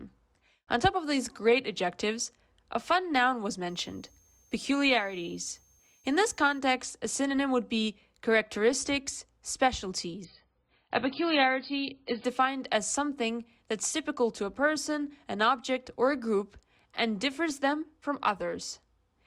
On top of these great adjectives, a fun noun was mentioned peculiarities. In this context, a synonym would be characteristics, specialties. A peculiarity is defined as something that's typical to a person, an object, or a group and differs them from others.